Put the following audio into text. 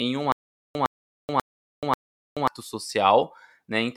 em uma social, né? Então